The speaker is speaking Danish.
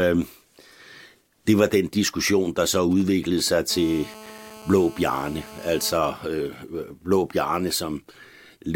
øh, det var den diskussion, der så udviklede sig til Blå Bjarne, altså øh, Blå Bjarne, som